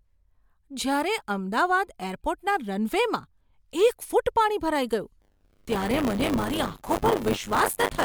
જ્યારે અમદાવાદ એરપોર્ટના રનવેમાં એક ફૂટ પાણી ભરાઈ ગયું ત્યારે મને મારી આંખો પર વિશ્વાસ ન